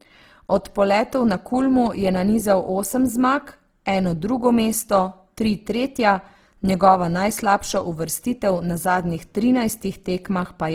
Od poletov na Kulmu je nanizal osem zmag, eno drugo mesto, tri tretja, njegova najslabša uvrstitev na zadnjih trinajstih tekmah pa